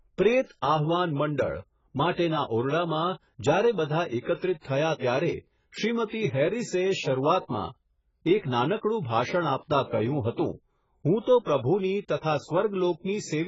પ્રેત આહ્વાન મંડળ, માટેના ઓરડામાં, જ્યારે બધા એકત્રિત થયા ત્યારે, શ્રીમતી હેરીસે શરુઆતમાં એક નાનકડું ભાષણ આપતા કહ્યું હતું, હું તો પ્રભુની તથા સ્વર્ગલોકની